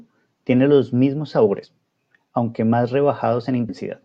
tiene los mismos sabores, aunque más rebajados en intensidad.